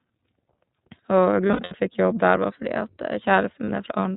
Og grunnen til jeg fikk jobb der, var fordi at kjæresten min er fra Arendal.